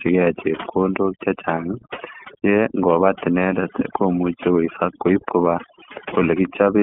chepkondok chechang chi kobat inendet koimuche koib Koba factori olekichoben